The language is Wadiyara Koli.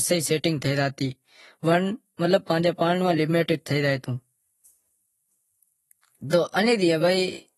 بھائی